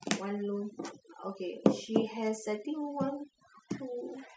one loan okay she has I think one two